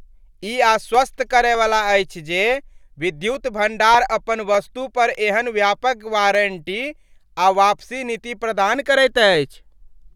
ई आश्वस्त करयवला अछि जे विद्युत भंडार अपन वस्तु पर एहन व्यापक वारंटी आ वापसी नीति प्रदान करैत अछि।